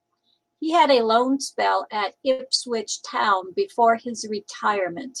He had a loan spell at Ipswich Town before his retirement.